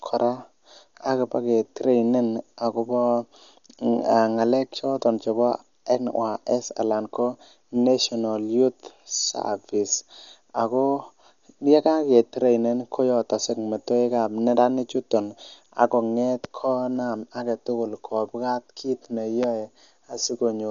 kora ak bokitreinen akobo ng'alek choton chebo National Youth Service anan ko National Youth Service ako yekaketreinen koyotokse metoek ab neranik chuton ak kong'eet konam aketugul kit neyoe asikonyor